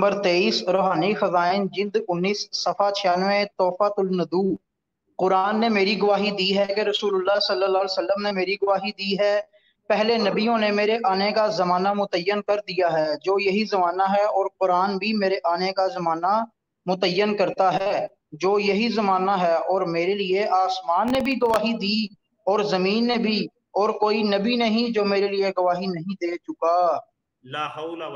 तेईस रूहानी खजाइन जिंद उन्नीस सफा छियानवे नदू कुरान ने मेरी गवाही दी है कि रसूलुल्लाह सल्लल्लाहु अलैहि वसल्लम ने मेरी गवाही दी है पहले नबियों ने मेरे आने का ज़माना मुतयन कर दिया है जो यही ज़माना है और कुरान भी मेरे आने का ज़माना मुतन करता है जो यही ज़माना है और मेरे लिए आसमान ने भी गवाही दी और ज़मीन ने भी और कोई नबी नहीं जो मेरे लिए गवाही नहीं दे चुका